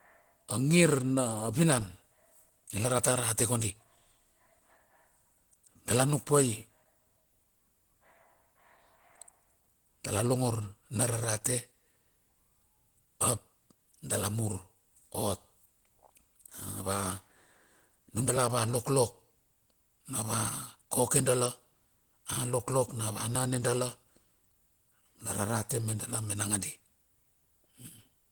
Angir na vinan, ilar a tar rate kondi. Dala nuk pai. Dale longor na rarate, ap dala mur ot, ava, nundala va loklol. Na ava koke dala, a loklok nava na dala. Tara rate me dala me nangadi,